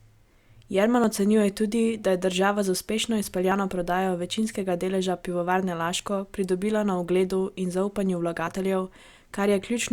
Jerman ocenjuje tudi, da je država z uspešno izpeljano prodajo večinskega deleža Pivovarne Laško pridobila na ugledu in zaupanju vlagateljev, kar je ključno